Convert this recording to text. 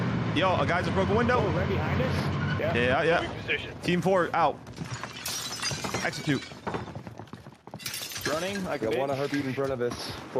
Yo, a guy's a broken window. Oh, right behind us? Yeah, yeah. yeah. Team four out. Execute. Running. I got one of beat in front of us.